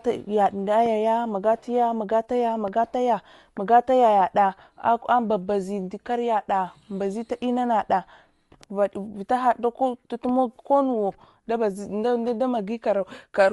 yaɗ nɗaya yamgataya magataya yaɗɗa ambambazi karyaɗɗe mbazunyi tu inanada, vita hai mog kannuwuwa nagudamogmi